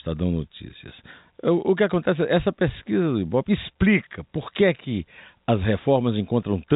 Estadão Notícias. O, o que acontece, essa pesquisa do Ibope explica por que é que as reformas encontram